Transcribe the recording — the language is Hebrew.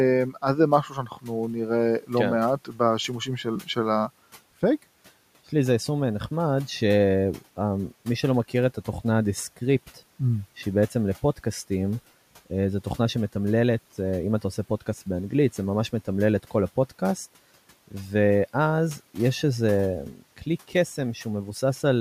אה, אז זה משהו שאנחנו נראה לא כן. מעט בשימושים של, של הפייק. יש לי איזה יישום נחמד, שמי אה, שלא מכיר את התוכנה דיסקריפט, mm. שהיא בעצם לפודקאסטים, זו תוכנה שמתמללת, אם אתה עושה פודקאסט באנגלית, זה ממש מתמלל את כל הפודקאסט, ואז יש איזה כלי קסם שהוא מבוסס על